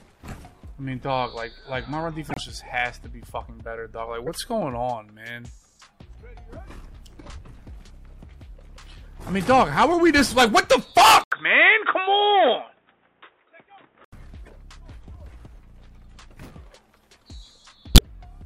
I mean, dog, like, like my run defense just has to be fucking better, dog. Like, what's going on, man? I mean, dog, how are we just, like, what the fuck, man? Come on!